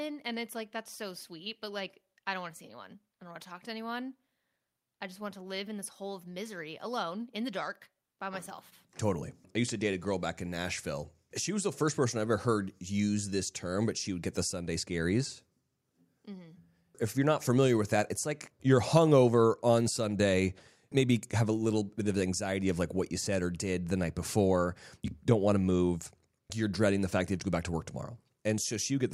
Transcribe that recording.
And it's like that's so sweet, but like I don't want to see anyone. I don't want to talk to anyone. I just want to live in this hole of misery alone in the dark by mm. myself. Totally. I used to date a girl back in Nashville. She was the first person I ever heard use this term, but she would get the Sunday scaries. Mm-hmm. If you're not familiar with that, it's like you're hungover on Sunday maybe have a little bit of anxiety of like what you said or did the night before. You don't want to move. You're dreading the fact that you have to go back to work tomorrow. And so she would get the